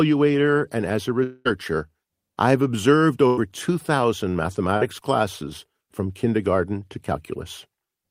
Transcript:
evaluator, and as a researcher, I have observed over 2,000 mathematics classes from kindergarten to calculus.